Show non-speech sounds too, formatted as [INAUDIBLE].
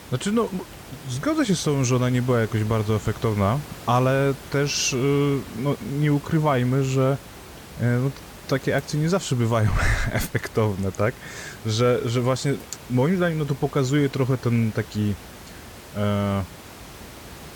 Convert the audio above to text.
Znaczy, no, zgodzę się z tobą, że ona nie była jakoś bardzo efektowna, ale też y, no, nie ukrywajmy, że y, no, takie akcje nie zawsze bywają [LAUGHS] efektowne, tak? Że, że właśnie moim zdaniem no to pokazuje trochę ten taki e,